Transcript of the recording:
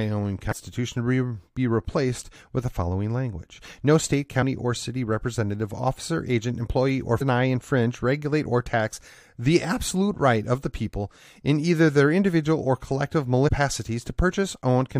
Wyoming Constitution re- be replaced with the following language No state, county, or city representative, officer, agent, employee, or deny, infringe, regulate, or tax the absolute right of the people in either their individual or collective militia capacities to purchase, own,